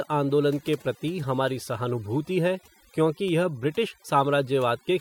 आंदोलन के प्रति हमारी सहानुभूति है क्योंकि यह ब्रिटिश साम्राज्यवाद के